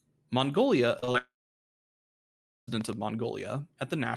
Mongolia elects President of Mongolia-at the